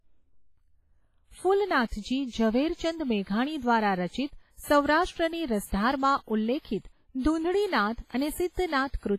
ફુલનાથજી ઝવેરચંદ મેઘાણી દ્રારા રચિત સૌરાષ્ટ્રની રસધારમાં ઉલ્લેખિત ધુંધળીનાથ અને સિધ્ધનાથ